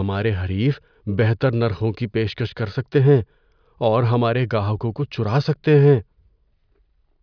ہمارے حریف بہتر نرخوں کی پیشکش کر سکتے ہیں اور ہمارے گاہکوں کو چرا سکتے ہیں۔